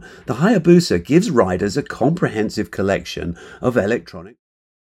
the Hayabusa gives riders a comprehensive collection of electronic rider